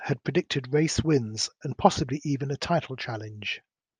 had predicted race wins and possibly even a title challenge.